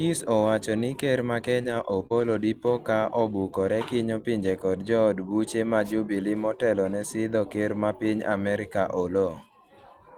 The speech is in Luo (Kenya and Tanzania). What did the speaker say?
owacho ni Ker ma kenya Opollo dipo ka obukore kinyo pinje kod jood buche ma Jubilee motelo ne sidho ker ma piny Amerka Oloo